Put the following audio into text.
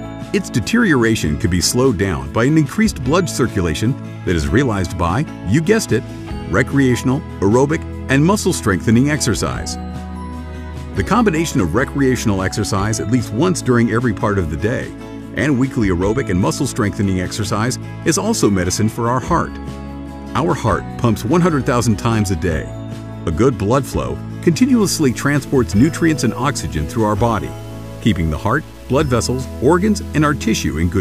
Its deterioration could be slowed down by an increased blood circulation that is realized by, you guessed it, recreational, aerobic, and muscle strengthening exercise. The combination of recreational exercise at least once during every part of the day and weekly aerobic and muscle strengthening exercise is also medicine for our heart. Our heart pumps 100,000 times a day. A good blood flow continuously transports nutrients and oxygen through our body, keeping the heart, blood vessels, organs, and our tissue in good